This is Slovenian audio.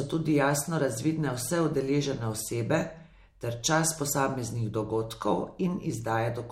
tudi jasno razvidne vse udeležene osebe ter čas posameznih dogodkov in izdaje